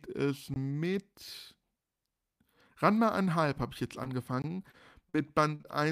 es mit Ranma anhalb habe ich jetzt angefangen. Mit Band 1